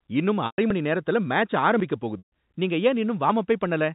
இன்னும் அரை மணி நேரத்துல மேட்ச் ஆரம்பிக்க போகுது. நீங்க ஏன் இன்னும் வார்ம் அப்பே பண்ணல?